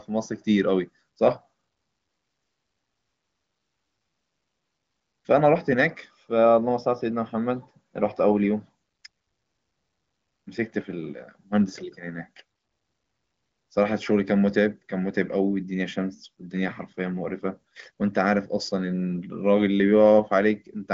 في مصر كتير قوي صح فانا رحت هناك فاللهم صل على سيدنا محمد رحت اول يوم مسكت في المهندس اللي كان هناك صراحه الشغل كان متعب كان متعب قوي الدنيا شمس والدنيا حرفيا مقرفه وانت عارف اصلا ان الراجل اللي بيقف عليك انت